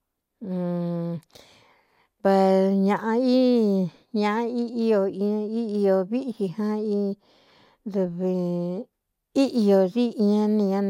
Va ñāꞌa í ñaꞌa í iō víꞌtsī jan dɨv íiō diꞌi ñá ni ñá